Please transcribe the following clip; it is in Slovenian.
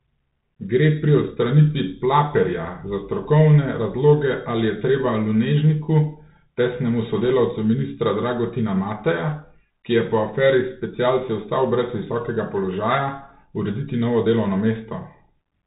Gre pri odstranitvi Plaperja za strokovne razloge ali je treba Lunežniku, tesnemu sodelavcu ministra Dragutina Mateja, ki je po aferi s specialci ostal brez visokega položaja, urediti novo delovno mesto?